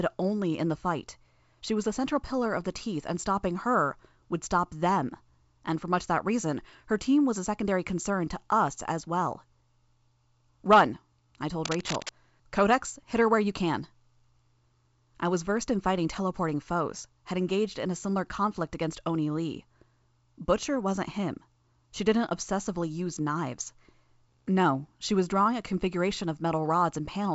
only in the fight. She was the central pillar of the teeth, and stopping her would stop them. And for much that reason, her team was a secondary concern to us as well. Run, I told Rachel. Codex, hit her where you can. I was versed in fighting teleporting foes, had engaged in a similar conflict against Oni Lee. Butcher wasn't him. She didn't obsessively use knives. No, she was drawing a configuration of metal rods and panels